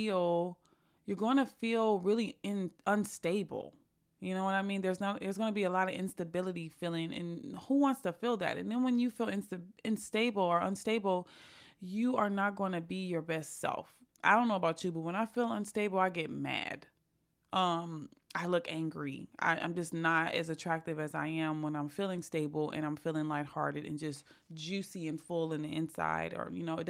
feel, you're going to feel really in, unstable you know what I mean? There's not there's going to be a lot of instability feeling and who wants to feel that? And then when you feel insta- unstable or unstable, you are not going to be your best self. I don't know about you, but when I feel unstable, I get mad. Um I look angry. I, am just not as attractive as I am when I'm feeling stable and I'm feeling lighthearted and just juicy and full in the inside. Or you know, it